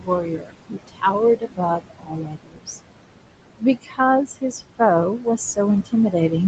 warrior who towered above all others. Because his foe was so intimidating,